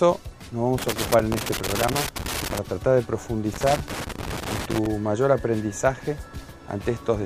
eso nos vamos a ocupar en este programa para tratar de profundizar en tu mayor aprendizaje ante estos